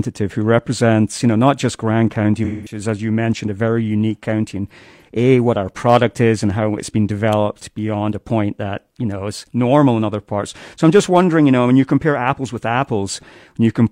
who represents, you know, not just Grand County, is, as you mentioned, a very unique county. And, a what our product is and how it's been developed beyond a point that you know is normal in other parts. So I'm just wondering, you know, when you compare apples with apples, when you